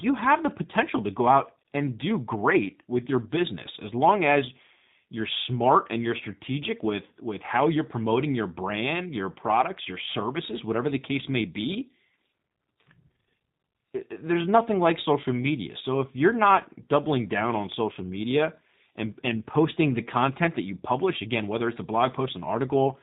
have the potential to go out and do great with your business as long as you're smart and you're strategic with with how you're promoting your brand, your products, your services, whatever the case may be. There's nothing like social media. So if you're not doubling down on social media, and, and posting the content that you publish. Again, whether it's a blog post, an article,